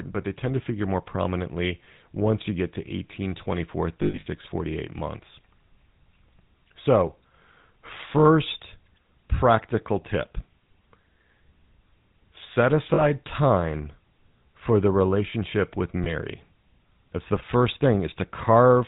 but they tend to figure more prominently once you get to 18, 24, 36, 48 months. So, first practical tip set aside time for the relationship with Mary. That's the first thing is to carve